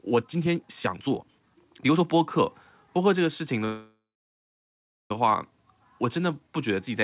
我今天想做，比如说播客，播客这个事情的话。我真的不觉得自己在